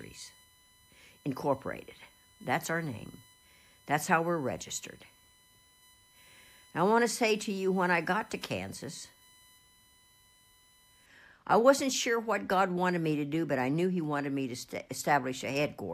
Incorporated. That's our name. That's how we're registered. I want to say to you when I got to Kansas, I wasn't sure what God wanted me to do, but I knew He wanted me to st- establish a headquarters